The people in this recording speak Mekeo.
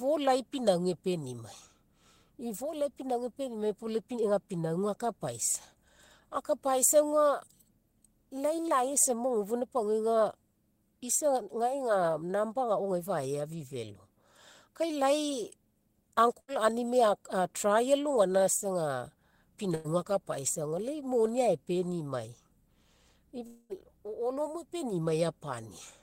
ifo lai pinauga epenimai. Ifo lai pinauga epenimai puo ega pinauga akapaisa. Akapaisa aga laii lai samagai, ogofoina paguai aga isa gae ega number agao gae fae afii felo. Kai laii uncle aunimai a'try alogaina isa ega pinauga akapaisa aga laii moni ae penimai. Even o'olo mo epenimai apania,